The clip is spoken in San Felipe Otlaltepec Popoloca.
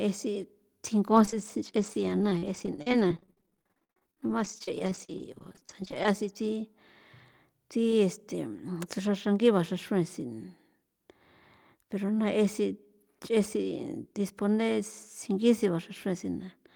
e si tjingo sesi esianaa esi n'ena nomas che'ia siu tsjan ye asi tsi thi este the xraxrangii ba xraxrauen si thexrana esi ch'esi dispone singisi ba xra xrue sina